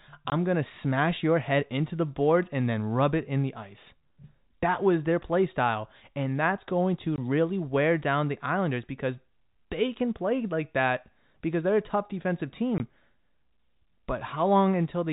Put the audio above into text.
I'm going to smash your head into the boards and then rub it in the ice. That was their play style. And that's going to really wear down the Islanders because they can play like that because they're a tough defensive team. But how long until they